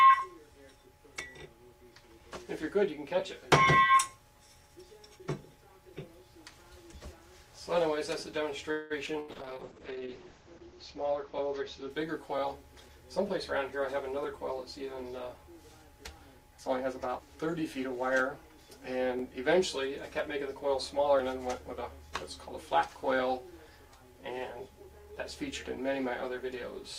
If you're good, you can catch it. So anyways, that's a demonstration of a smaller coil versus a bigger coil. Someplace around here I have another coil that's even, uh, it's only has about 30 feet of wire. And eventually I kept making the coil smaller and then went with a what's called a flat coil. And that's featured in many of my other videos.